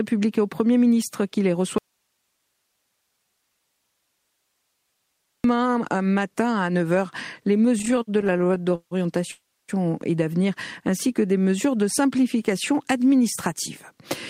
République et au Premier ministre qui les reçoivent demain matin à 9h les mesures de la loi d'orientation et d'avenir ainsi que des mesures de simplification administrative.